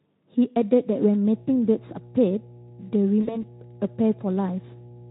he added that when mating birds are paired they remain a pair for life